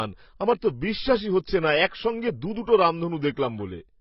আমার তো বিশ্বাসই হচ্ছে না একসঙ্গে দু'দুটো রামধনু দেখলাম বলে!